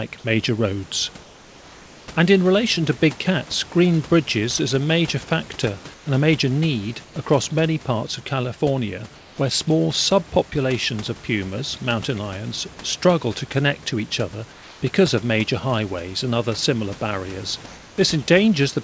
like major roads. And in relation to big cats, green bridges is a major factor and a major need across many parts of California where small subpopulations of pumas, mountain lions, struggle to connect to each other because of major highways and other similar barriers. This endangers the